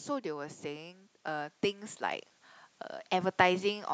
so they were saying uh things like uh advertising on